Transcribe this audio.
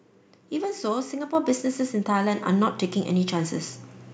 even so Singapore businesses in Thailand are not taking any chances